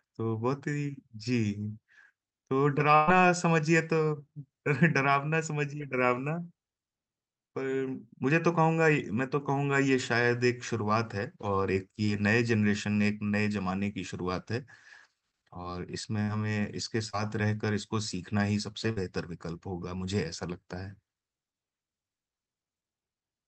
तो बहुत ही जी तो डरावना समझिए तो डरावना समझिए डरावना पर मुझे तो कहूंगा मैं तो कहूंगा ये शायद एक शुरुआत है और एक ये नए जनरेशन एक नए जमाने की शुरुआत है और इसमें हमें इसके साथ रहकर इसको सीखना ही सबसे बेहतर विकल्प होगा मुझे ऐसा लगता है